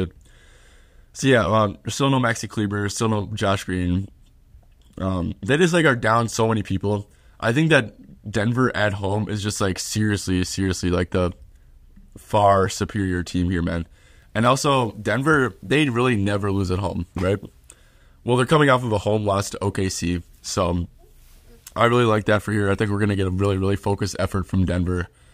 So yeah, um, still no Maxi Kleber, still no Josh Green. Um, they just like are down so many people. I think that Denver at home is just like seriously, seriously like the far superior team here, man. And also Denver, they really never lose at home, right? well, they're coming off of a home loss to OKC, so I really like that for here. I think we're gonna get a really, really focused effort from Denver.